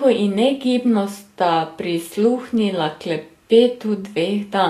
in negibno sta prisluhnila klepetu dveh dam.